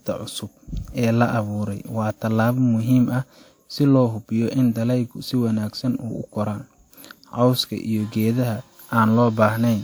cusub ee la abuuray waa tallaabo muhiim ah si loo hubiyo in dalagyadu si wanaagsan u koraan. Cawska iyo geedaha aan loo baahnayn